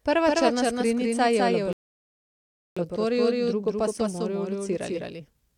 Prva črna skrinjica je v laboratoriju, drugo so v morju locirali.